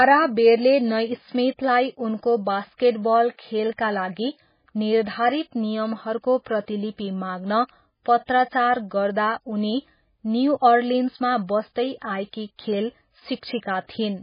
बेरले नैस्मिथलाई उनको बास्केटबल खेलका लागि निर्धारित नियमहरूको प्रतिलिपि माग्न पत्राचार गर्दा उनी न्युअर्लिन्समा बस्दै आएकी खेल शिक्षिका थिइन्।